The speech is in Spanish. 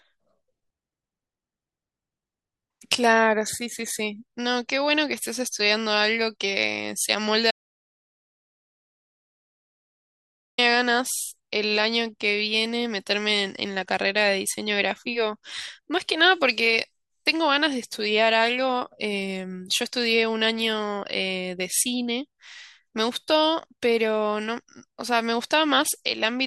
Claro, sí, sí, sí. No, qué bueno que estés estudiando algo que se amolde tenía ganas el año que viene meterme en, en la carrera de diseño gráfico, más que nada porque tengo ganas de estudiar algo. em, yo estudié un año eh, de cine. Me gustó, pero no, o sea, me gustaba más el ámbito